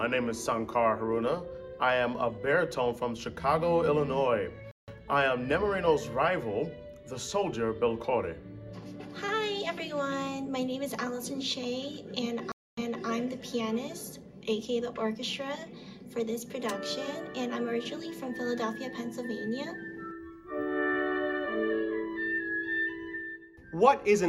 name is Sankar Haruna. I am a baritone from Chicago, Illinois. I am Nemorino's rival, the soldier Belcore. Hi everyone, my name is Allison Shay and I'm the pianist, aka the orchestra, for this production and I'm originally from Philadelphia, Pennsylvania. What is an